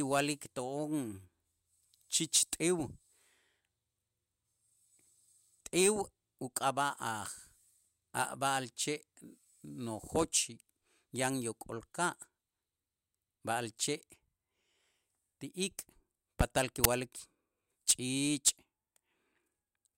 kiwa'lik to'on chicht'iw t'iw uk'ab'a' aj a' b'a'alche' nojoch yan yok'olka' b'a'alche' ti ik' patal kiwa'lik ch'iich',